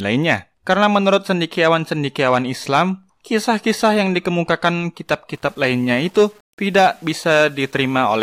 lainnya. Karena menurut cendikiawan-cendikiawan Islam, kisah-kisah yang dikemukakan kitab-kitab lainnya itu tidak bisa diterima oleh